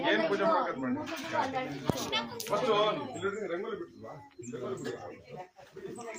ಏನ್ ಪೂಜೆ ಮಾಡ್ಕಂತ ಮಾಡಿ ಫಸ್ಟ್ ರಂಗೋಲಿ ಬಿಟ್ಟಿಲ್ವಾ